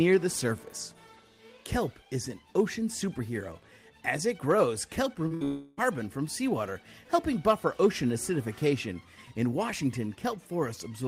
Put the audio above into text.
near the surface. Kelp is an ocean superhero as it grows, kelp removes carbon from seawater, helping buffer ocean acidification. In Washington, kelp forests absorb